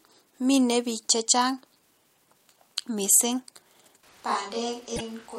mine piik che chang mising bandek eng